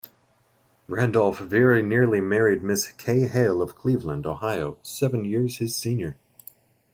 Randolph very nearly married Miss Kay Halle of Cleveland, Ohio, seven years his senior.